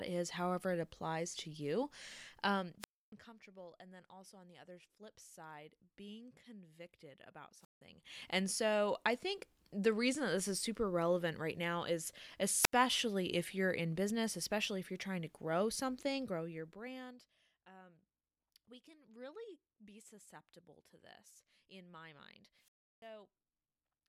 is however it applies to you um, uncomfortable and then also on the other flip side being convicted about something and so i think the reason that this is super relevant right now is especially if you're in business, especially if you're trying to grow something, grow your brand, um, we can really be susceptible to this in my mind. so